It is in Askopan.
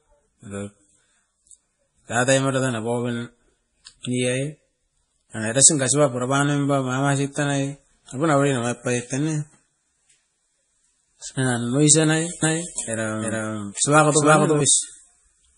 eva top tatai maratan a bopin tuiai nanga erasin rasin ba pura panoim pep amasit tanai apuna bep toiet tanai. Manan oroisio nai era raun o sipak oto pan ne nois